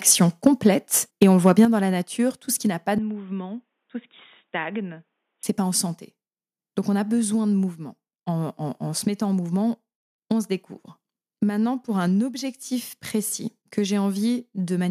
l'inaction complète. Et on le voit bien dans la nature, tout ce qui n'a pas de mouvement, tout ce qui stagne, c'est pas en santé. Donc on a besoin de mouvement. en se mettant en mouvement, on se découvre. Maintenant, pour un objectif précis, que j'ai envie de